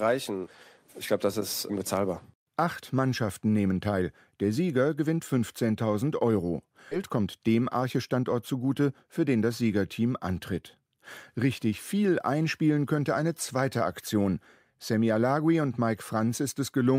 erreichen, ich glaube, das ist unbezahlbar. Acht Mannschaften nehmen teil. Der Sieger gewinnt 15.000 Euro. Geld kommt dem Arche-Standort zugute, für den das Siegerteam antritt. Richtig viel einspielen könnte eine zweite Aktion. Sammy Alagui und Mike Franz ist es gelungen,